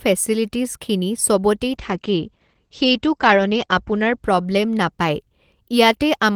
ফেছেলিটীছখিনি চবতেই থাকে সেইটো কাৰণে আপোনাৰ প্ৰৱ্লেম নাপায় ইয়াতে